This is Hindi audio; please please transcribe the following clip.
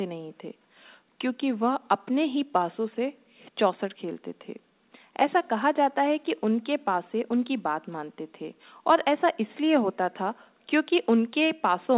नहीं थे क्योंकि वह अपने ही पासों से चौसठ खेलते थे ऐसा कहा जाता है कि उनके पासे उनकी बात मानते थे और ऐसा इसलिए होता था क्योंकि उनके पासों